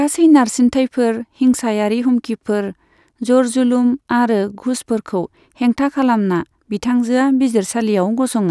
गासै नारसिनथायफोर हिंसायारि हुमखिफोर, जरजुलुम आरो घुसफोरखौ हेंथा खालामना, बिथांजोआ बिजिरसालियाव गसङो।